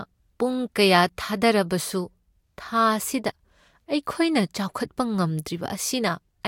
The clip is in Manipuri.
ꯄꯨꯡ ꯀꯌꯥ ꯊꯥꯗꯔꯕꯁꯨ ꯊꯥ ꯑꯁꯤꯗ ꯑꯩꯈꯣꯏꯅ ꯆꯥꯎꯈꯠꯄ ꯉꯝꯗ꯭ꯔꯤꯕ ꯑꯁꯤꯅ